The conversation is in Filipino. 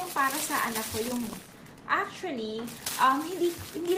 yung para sa anak ko, yung Actually, um, hindi, hindi